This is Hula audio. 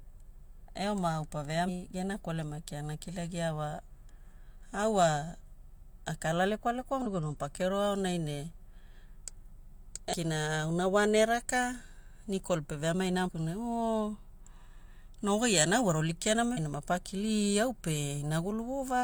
Eoma au paveamai gena kolema kia ana kilagia wa au wa akala lekwalekwa mona luga lugana pakero aonai ne makina auna one- era ka. Nicole peveamai ne au na o ne ogiaana au wa rolikianamo eveaina mapa kila iaupe inagulu voovagi